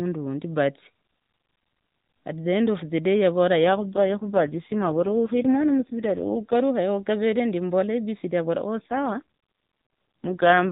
mundu wundi but, at the end of the day yakhuraa isimu uhiri mwana musivitali ugarukhe ooh gareree ndi, mbule abod avore ooh sawasawa, mugambu